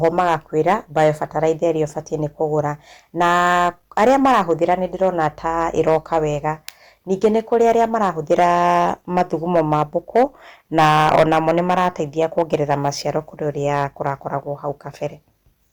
magakũĩra bio bataraitha ĩrĩa ũbatiĩ nĩ kũgũra. Na arĩa marahũthĩra nĩ ndĩrona ta ĩroka wega. Ningĩ nĩ kũrĩ arĩa marahũthĩra mathũgũmo mambũkũ, na onamo nĩ marateithia kuongerera maciaro ta marĩa marakoragwo nahau kabere.